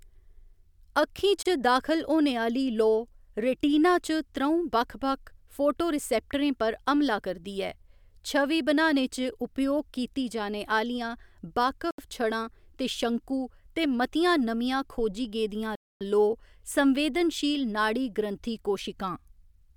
अक्खी च दाखल होने आह्‌ली लोऽ रेटिना च त्र'ऊं बक्ख बक्ख फोटोरिसेप्टरें पर हमला करदी ऐ छवि बनाने च उपयोग कीती जाने आह्‌‌‌लियां बाकफ छड़ां ते शंकु ते मतियां नमियां खोजी गेदियां लोऽ संवेदनशील नाड़ी ग्रन्थि कोशिकां।